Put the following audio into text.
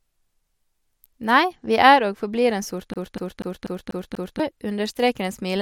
- Nei, vi er og forblir en Sortland-gruppe, understreker en